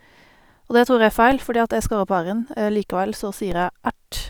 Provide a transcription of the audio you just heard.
Og det tror jeg er feil, fordi at jeg skarrer på r-en, likevel så sier jeg ert.